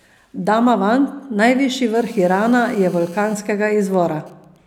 Damavand, najvišji vrh Irana, je vulkanskega izvora.